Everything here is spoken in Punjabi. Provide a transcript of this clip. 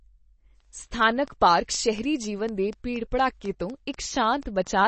ਸਥਾਨਕ ਪਾਰਕ ਸ਼ਹਿਰੀ ਜੀਵਨ ਦੇ ਭੀੜ ਭੜੱਕੇ ਤੋਂ ਇੱਕ ਸ਼ਾਂਤ ਬਚਾਅ